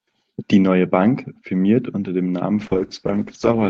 Die neue Bank firmiert unter dem Namen Volksbank Sauerland